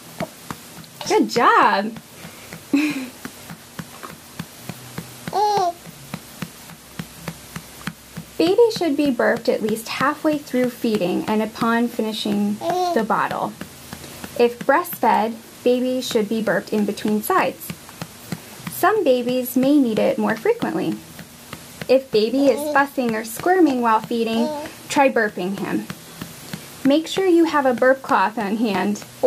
Good job. Baby should be burped at least halfway through feeding and upon finishing the bottle. If breastfed, baby should be burped in between sides. Some babies may need it more frequently. If baby is fussing or squirming while feeding, try burping him. Make sure you have a burp cloth on hand